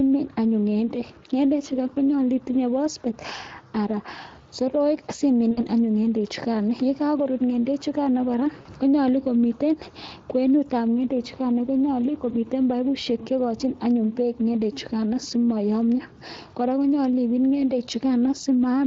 anyun ngendek. ngendek chukain konyalu itinye phospate anan simine ngendek chukain .ye kakorut ngendek chugain kora koyache komitei kwen nebangendek chukain konyalu komitei paipushek cheikachin pek ngedek chugain simayamya. kora koyache irip ngendek chungain simaam